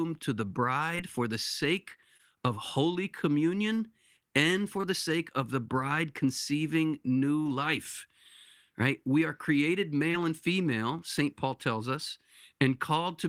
to the bride for the sake of Holy Communion and for the sake of the bride conceiving new life right? We are created male and female, St. Paul tells us, and called to